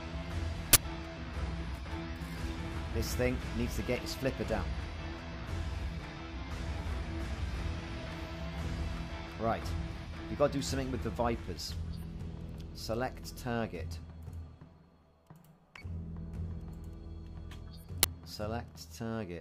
This thing needs to get its flipper down. Right. We've got to do something with the Vipers. Select target. Select target.